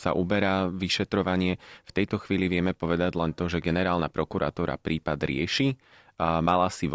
sa uberá vyšetrovanie. V tejto chvíli vieme povedať len to, že generálna prokuratúra prípad rieši mala si